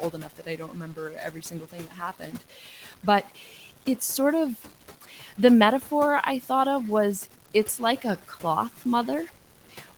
old enough that I don't remember every single thing that happened. But it's sort of the metaphor I thought of was it's like a cloth mother, which